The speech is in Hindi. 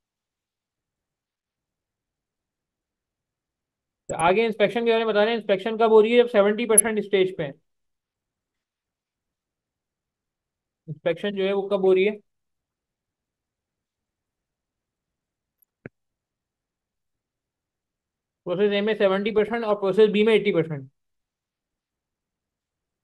तो आगे इंस्पेक्शन के बारे में बता रहे हैं इंस्पेक्शन कब हो रही है जब सेवेंटी परसेंट स्टेज पे है इंस्पेक्शन जो है वो कब हो रही है प्रोसेस ए में सेवेंटी परसेंट और प्रोसेस बी में एट्टी परसेंट